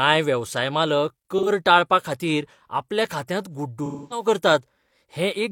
कांय वेवसाय मालक कर टाळपा खातीर आपल्या खात्यांत गुड्डुलसांव करतात हें एक